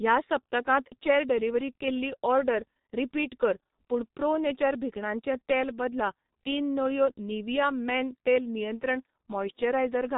ह्या सप्तकांत चेर डिलिव्हरी केल्ली ऑर्डर रिपीट कर पूण प्रो नेचर भिकणांचे तेल बदला तीन नळयो निव्हिया मेन तेल नियंत्रण मॉइस्चरायझर घाल.